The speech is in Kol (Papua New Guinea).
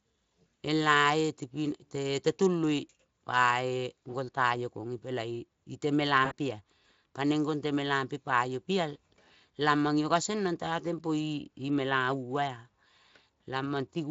el ae te toloi bae golta io kong ipela ite melampea. Paneng gonte melampe paio pi ial lamang io kasendrong tea tempo imela ua-a. Lamang ti